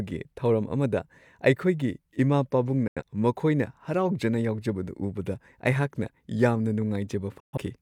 ꯊꯧꯔꯝ ꯑꯃꯗ ꯑꯩꯈꯣꯏꯒꯤ ꯏꯃꯥ-ꯄꯥꯕꯨꯡꯅ ꯃꯈꯣꯏꯅ ꯍꯔꯥꯎꯖꯅ ꯌꯥꯎꯖꯕꯗꯨ ꯎꯕꯗ ꯑꯩꯍꯥꯛꯅ ꯌꯥꯝꯅ ꯅꯨꯡꯉꯥꯏꯖꯕ ꯐꯥꯎꯈꯤ ꯫